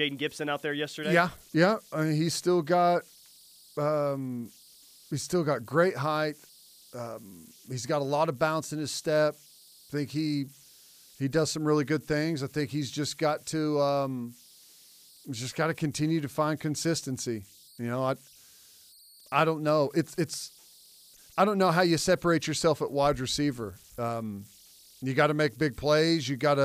Jayden Gibson out there yesterday? Yeah, yeah. I uh, mean, he's still got, um, he's still got great height. Um, he's got a lot of bounce in his step. I think he he does some really good things. I think he's just got to um, just got to continue to find consistency. You know, I I don't know. It's it's I don't know how you separate yourself at wide receiver. Um, you got to make big plays. You got